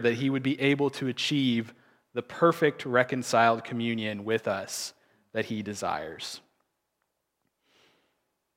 that he would be able to achieve the perfect reconciled communion with us that he desires.